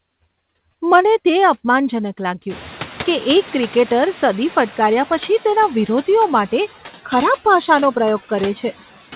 મને તે અપમાનજનક લાગ્યું કે એક ક્રિકેટર સદી ફટકાર્યા પછી તેના વિરોધીઓ માટે ખરાબ ભાષાનો પ્રયોગ કરે છે.